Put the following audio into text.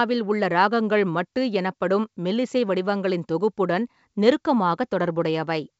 உள்ள ராகங்கள் மட்டு எனப்படும் மெல்லிசை வடிவங்களின் தொகுப்புடன் நெருக்கமாக தொடர்புடையவை.